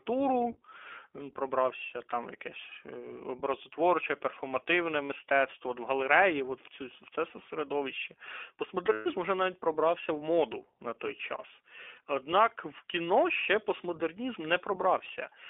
літературу, він пробрався там якесь е, образотворче, перформативне мистецтво в галереї, в це середовище. Постмодернізм вже навіть пробрався в моду на той час. Однак в кіно ще постмодернізм не пробрався.